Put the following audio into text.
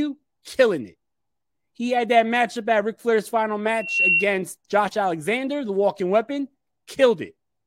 killing it. He had that matchup at Ric Flair's final match against Josh Alexander, the walking weapon, killed it.